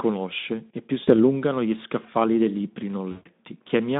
conosce e più si allungano gli scaffali dei libri non letti. Chiamiamo